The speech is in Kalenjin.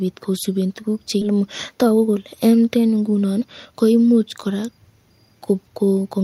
kosuben kit neinete toku eng yutenyu koraa kole imuch